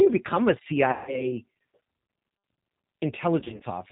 you become a CIA intelligence officer?